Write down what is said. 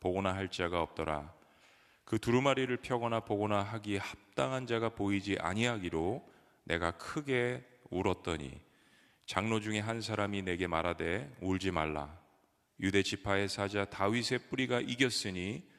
보거나 할 자가 없더라. 그 두루마리를 펴거나 보거나 하기 합당한 자가 보이지 아니하기로 내가 크게 울었더니 장로 중에 한 사람이 내게 말하되 울지 말라. 유대 지파의 사자 다윗의 뿌리가 이겼으니